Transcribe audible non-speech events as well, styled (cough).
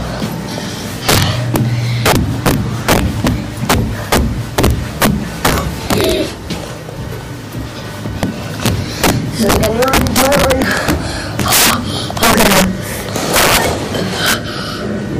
This is (gasps) I'm gonna